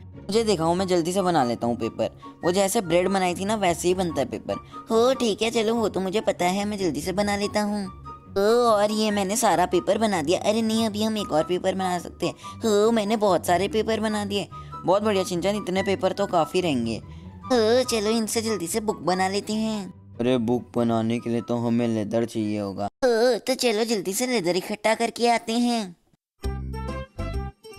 मुझे दिखाओ मैं जल्दी से बना लेता हूँ पेपर वो जैसे ब्रेड बनाई थी ना वैसे ही बनता है पेपर हो ठीक है चलो वो तो मुझे पता है मैं जल्दी से बना लेता हूँ और ये मैंने सारा पेपर बना दिया अरे नहीं अभी हम एक और पेपर बना सकते हैं हो मैंने बहुत सारे पेपर बना दिए बहुत बढ़िया चिंचन इतने पेपर तो काफ़ी रहेंगे ओ, चलो इनसे जल्दी से बुक बना लेते हैं अरे बुक बनाने के लिए तो हमें लेदर चाहिए होगा ओ, तो चलो जल्दी से लेदर इकट्ठा करके आते हैं